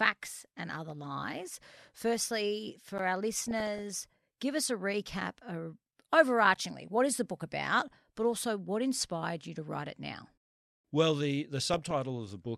Facts and Other Lies. Firstly, for our listeners, give us a recap uh, overarchingly. What is the book about? But also, what inspired you to write it now? Well, the, the subtitle of the book